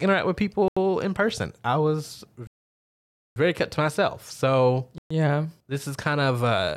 interact with people in person. I was very cut to myself. So yeah, this is kind of a uh,